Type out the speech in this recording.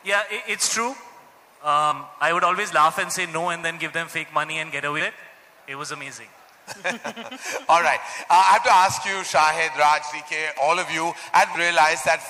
Yeah, it's true. Um, I would always laugh and say no and then give them fake money and get away it. It was amazing. all right. Uh, I have to ask you, Shahid, Raj, DK, all of you, at realize that